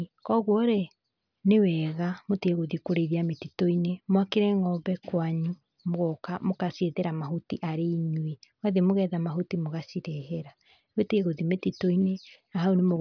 Koguo rĩ nĩ wega tũtige gũthiĩ kũrĩithia mĩtitũ-inĩ. Mwakĩre ng'ombe kwanyu, mũgoka mũgaciethera mahuti arĩ inyuĩ. Mugathiĩ mũgetha mahuti mũgacirehera. Nĩguo itige gũthii mĩtitũ-inĩ na hau nĩ